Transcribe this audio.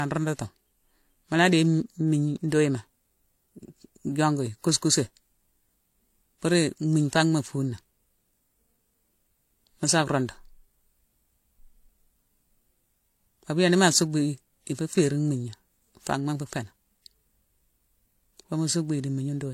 nrundutuma, mu la déye-m-migne nduye ma jongu yi, kuskusé. Pur- i- mhigne fam ma nfuna. Mu sa rundu. Pabia ni ma sucbu yi, ifu férine mhigna, fam ma nfu fénan. Fo mu sucbu yi di mmigne nduye